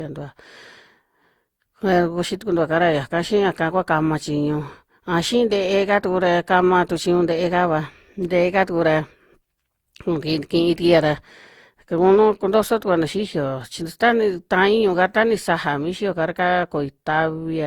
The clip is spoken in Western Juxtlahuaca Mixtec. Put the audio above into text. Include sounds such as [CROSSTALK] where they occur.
kuxiantua [NOISE] ña kuxi tuku ntua'ka ra yaka xii yaka kua kama chiñu, a xii nte'eka tukura kama tu chiñu nte'e kava, nte'eka tuku ra kuu tukui kii tukuia ra, kunu kuntoso tukua nuu xiyo chi su ta ni tai ñùuka, ta ni saja mi xiyoka ra kaa koi tavia,